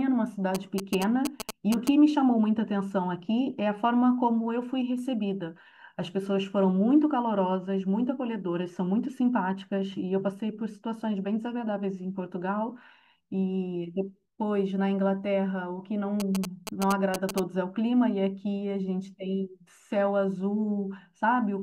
numa cidade pequena, e o que me chamou muita atenção aqui é a forma como eu fui recebida. As pessoas foram muito calorosas, muito acolhedoras, são muito simpáticas, e eu passei por situações bem desagradáveis em Portugal E depois, na Inglaterra, o que não, não agrada a todos é o clima, e aqui a gente tem céu azul, sabe? O